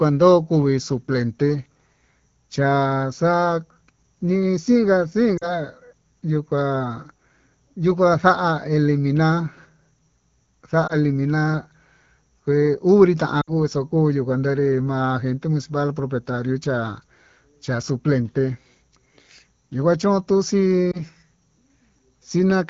kandó kuu kue suplenté cha'a xa'a nixinga xinga ñuu kuá yuu kua xa'a eleminá xa'a elemina kué unrika angoxo kuyuu kandé, ma'a agente municipal propietarió cha'a cha'a suplente yuu kuachón tuxii xinaketé